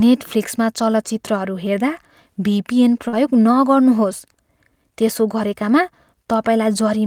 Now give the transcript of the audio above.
नेटफ्लिक्समा चलचित्रहरू हेर्दा भिपिएन प्रयोग नगर्नुहोस्। त्यसो गरेकामा तपाईँलाई जरिमाना